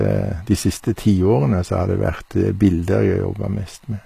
De siste tiårene så har det vært bilder jeg har jobba mest med.